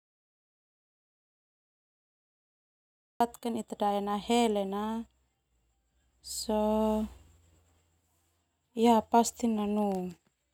meningkatkan ita daya nahelena sona pasti nanu.